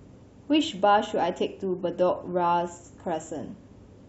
which bus should I take to Bedok Ria's Crescent